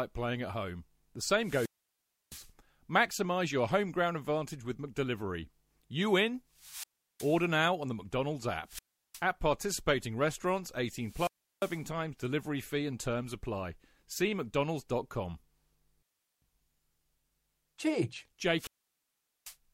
like playing at home. The same Maximise your home ground advantage with McDelivery. You in? now on the McDonald's app. At participating restaurants, 18 times, delivery fee, and terms apply. See McDonald's.com. Cheech. JK.